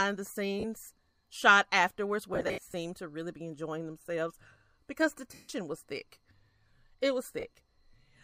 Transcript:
the scenes shot afterwards where they seemed to really be enjoying themselves because the tension was thick. It was thick.